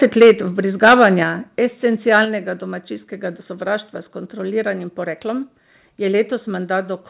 let vbrizgavanja esencialnega domačijskega sovraštva s kontroliranim poreklom je letos menda